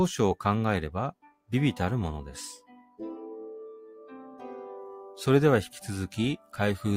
所を考えれば微々たるものです。それでは引き続き開封